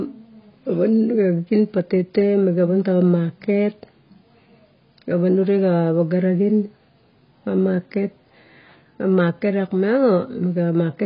me ga van tava xin patete, me ga van tara market, me ga van ure xa vaga raxin a market a market, iak miang e miga market